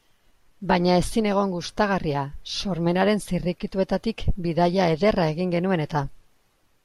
Baina ezinegon gustagarria, sormenaren zirrikituetatik bidaia ederra egin genuen eta.